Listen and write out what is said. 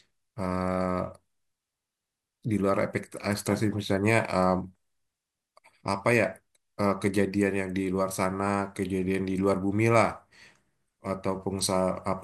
eh, di luar ekspektasi misalnya um, apa ya uh, kejadian yang di luar sana kejadian di luar bumi lah atau pengusaha apa